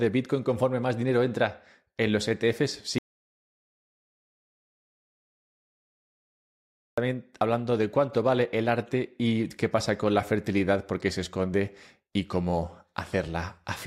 de Bitcoin conforme más dinero entra en los ETFs. Sí, también hablando de cuánto vale el arte y qué pasa con la fertilidad, por qué se esconde y cómo hacerla aflorar.